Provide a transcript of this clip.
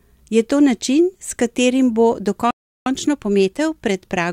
Je to način, s katerim bo dokončno pometel pred